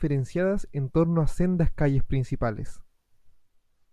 diferenciadas en torno a sendas calles principales.